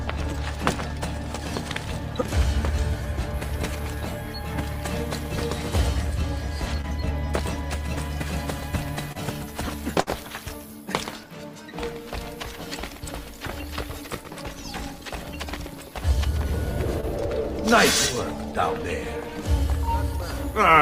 Nice work down there. Uh,